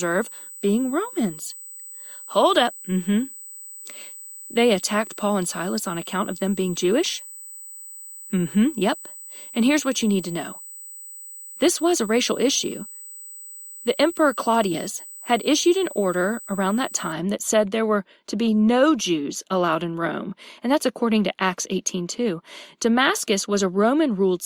observe, being Romans. Hold up. Mm-hmm. They attacked Paul and Silas on account of them being Jewish? Mm-hmm. Yep. And here's what you need to know. This was a racial issue. The Emperor Claudius had issued an order around that time that said there were to be no Jews allowed in Rome, and that's according to Acts 18:2. Damascus was a Roman-ruled